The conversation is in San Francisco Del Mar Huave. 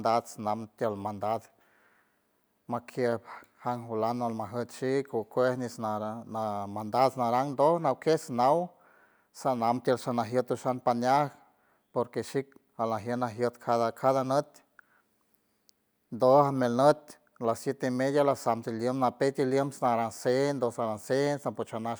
manda nam tiel manda makiej jan fulado almajok shik okuej nish na- naran mandad naran doj naw kes naw sanam tiel sanajiet tushan pañajt porque shik alajien najiet cada cada nüt doj milnut las siete y media lasam tiliem napey tiliem naran cen doj saran cen apochoj